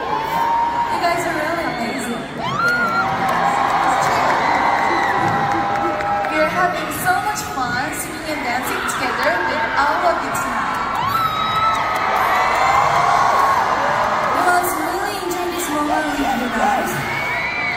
You guys are really amazing. We're having so much fun singing and dancing together with our guitar.